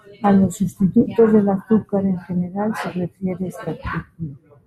A los sustitutos del azúcar en general se refiere este artículo.